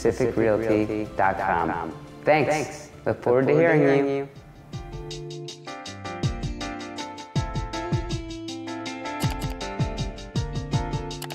cbpacificrealty.com. Thanks. Look forward to hearing you.